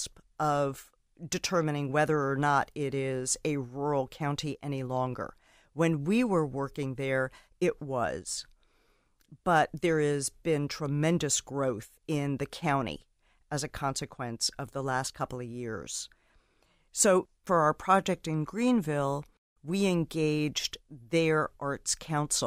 of determining whether or not it is a rural county any longer. When we were working there, it was. But there has been tremendous growth in the county as a consequence of the last couple of years. So, for our project in Greenville, we engaged their Arts Council